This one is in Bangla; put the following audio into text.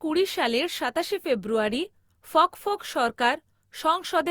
কুড়ি সালের সাতাশে ফেব্রুয়ারি ফখফখ সরকার সংসদের